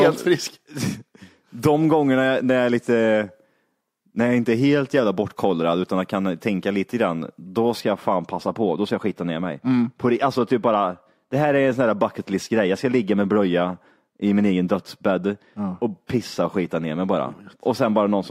helt frisk. de gångerna när jag är lite, när jag inte är helt jävla bortkollrad utan jag kan tänka lite grann, då ska jag fan passa på, då ska jag skita ner mig. Mm. På, det- alltså typ bara, det här är en sån här bucket list grej, jag ska ligga med blöja i min egen dödsbädd och pissa och skita ner mig bara. Och sen bara någon